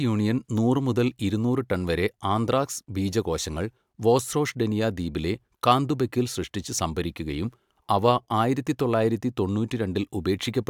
union നൂറ് മുതൽ ഇരുന്നൂറ് ടൺ വരെ ആന്ത്രാക്സ് ബീജകോശങ്ങൾ വോസ്രോഷ്ഡെനിയ ദ്വീപിലെ കാന്തുബെക്കിൽ സൃഷ്ടിച്ച് സംഭരിക്കുകയും, അവ ആയിരത്തി തൊള്ളായിരത്തി തൊണ്ണൂറ്റിരണ്ടിൽ ഉപേക്ഷിക്കപ്പെടുകയും